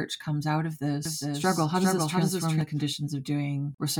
comes out of this struggle how does this transform the conditions of doing